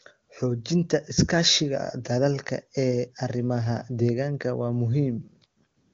Xoojinta iskaashiga dalalka ee arrimaha deegaanka waa muhiim.